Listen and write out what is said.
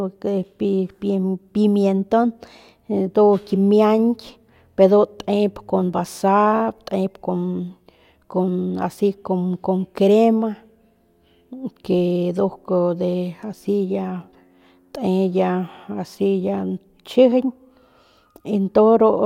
pi pi pimienton ndu ki miañki ndu tep con basa tep asi con con con crema que nduk asi ya asi ya asi ya chjijiñ y tu ya